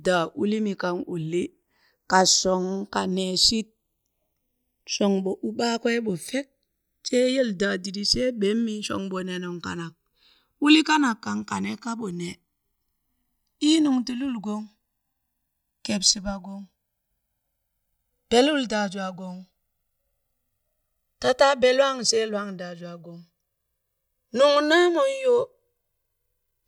daa ulimi kan ullii, kashong ka neeshit shong ɓo u ɓakwee ɓo fek she yeledaadiɗi shee ɓemmi shong ɓo ne nuŋ kanak. Uli kanak kan kanee kaɓon nee, ii nuŋ gi lul gong, kebshiɓa gong, belul daa jwaagong, tata be lwaang shee lwang daa jwaa gong, nuŋ naamo yo,